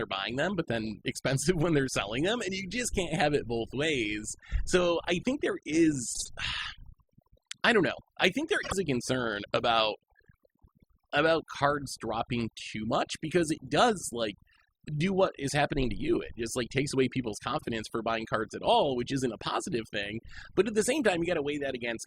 buying them, but then expensive when they're selling them, and you just can't have it both ways. So I think there is, I don't know, I think there is a concern about about cards dropping too much because it does like do what is happening to you. It just like takes away people's confidence for buying cards at all, which isn't a positive thing. But at the same time, you got to weigh that against